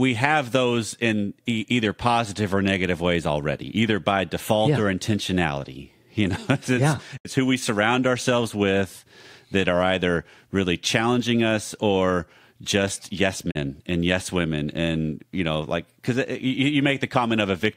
have those in e- either positive or negative ways already, either by default yeah. or intentionality. You know, it's, yeah. it's who we surround ourselves with that are either really challenging us or just yes men and yes women and you know like because uh, you, you make the comment of a victim